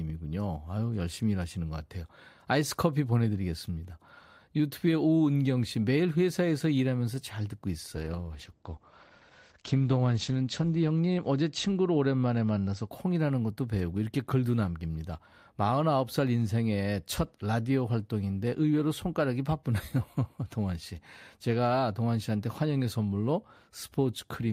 아유, 열심히 일하시는 것 같아요. 아이스 커피 보내드리겠습니다. 유튜브에 오은경 씨, 매일 회사에서 일하면서 잘 듣고 있어요. 하셨고. 김동환 씨는 천디 형님 어제 친구를 오랜만에 만나서 콩이라는 것도 배우고 이렇게 글도 남깁니다. 49살 인생의 첫 라디오 활동인데 의외로 손가락이 바쁘네요. 동환 씨. 제가 동환 씨한테 환영의 선물로 스포츠 크림과